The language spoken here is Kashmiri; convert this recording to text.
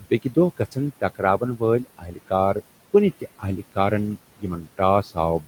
بیٛکہِ دۄہ گژھَن ٹکراوَن وٲلۍ اہلہِ کار کُنہِ تہِ اہلہِ کارَن یِمَن ٹاس آو برٛونٛہہ